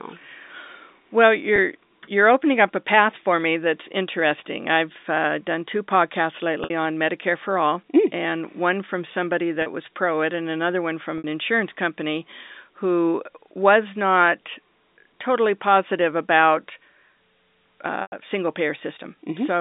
Well, you're you're opening up a path for me that's interesting. I've uh, done two podcasts lately on Medicare for All, mm. and one from somebody that was pro it, and another one from an insurance company who was not totally positive about uh, single payer system. Mm-hmm.